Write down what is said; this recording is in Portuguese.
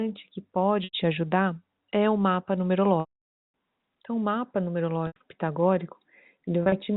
que pode te ajudar é o mapa numerológico. Então, o mapa numerológico pitagórico, ele vai te